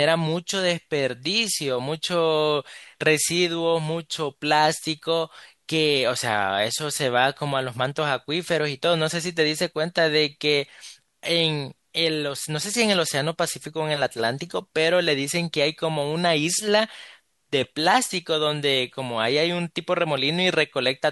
mucho desperdicio, mucho residuos, mucho plástico. que, o sea, eso se va como a los mantos acuíferos y todo. No sé si te diste cuenta de que en el, oc- no sé si en el Océano Pacífico o en el Atlántico, pero le dicen que hay como una isla de plástico donde como ahí hay un tipo remolino y recolecta